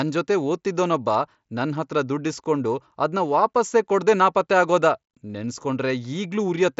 ನನ್ಜೊತೆ ಓದ್ತಿದ್ದೋನೊಬ್ಬ ನನ್ಹತ್ರ ದುಡ್ಡ್ ಇಸ್ಕೊಂಡು ಅದ್ನ ವಾಪಸ್ಸೇ ಕೊಡ್ದೇ ನಾಪತ್ತೆ ಆಗೋದ.. ನೆನ್ಸ್ಕೊಂಡ್ರೇ ಈಗ್ಲೂ ಉರ್ಯತ್ತೆ